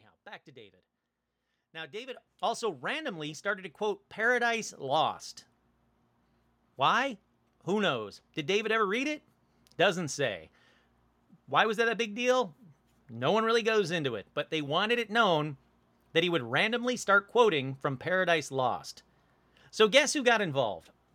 anyhow, back to David. Now, David also randomly started to quote Paradise Lost. Why? Who knows? Did David ever read it? Doesn't say. Why was that a big deal? No one really goes into it, but they wanted it known that he would randomly start quoting from Paradise Lost. So, guess who got involved?